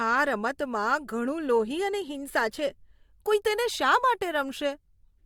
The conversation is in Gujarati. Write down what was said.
આ રમતમાં ઘણું લોહી અને હિંસા છે. કોઈ તેને શા માટે રમશે?